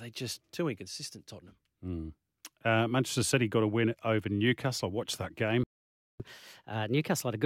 they just too inconsistent. Tottenham. Mm. Uh, Manchester City got a win over Newcastle. I watched that game. Uh, Newcastle had a good